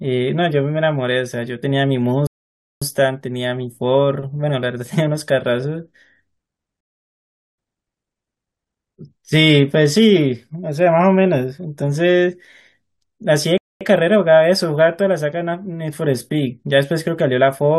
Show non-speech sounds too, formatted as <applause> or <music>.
eh, no, yo me enamoré. O sea, yo tenía mi Mustang, tenía mi Ford. Bueno, la verdad <laughs> tenía unos carrazos. Sí, pues sí, o sea, más o menos. Entonces, así de carrera jugaba eso, jugaba toda la saga Na- Need for Speed. Ya después creo que salió la